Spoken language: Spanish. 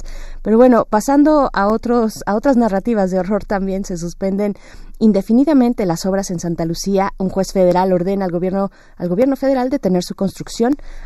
Pero bueno, pasando a otros a otras narrativas de horror también se suspenden indefinidamente las obras en Santa Lucía, un juez federal ordena al gobierno, al gobierno federal detener su construcción